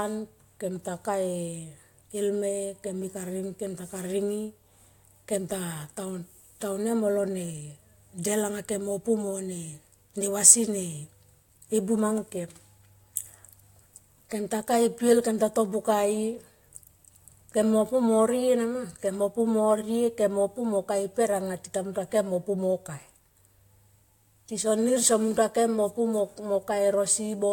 kemta ka e elme kem ta karingi kem ta aunia molo ne delanga ike mo pumo ne vasi ne e bum angkem kem ta ka e piel kemta to buka i kemo pu mo rie nama, kem mo pu mo mie kem mopu moka e peranga tita mun tuakem mo pu mo kai e rosi mo